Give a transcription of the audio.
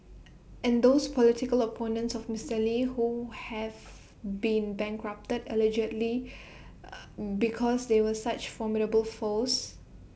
and those political opponents of Mister lee who have been bankrupted allegedly eh because they were such formidable foes